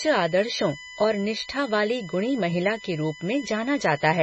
आदर्शों और निष्ठा वाली गुणी महिला के रूप में जाना जाता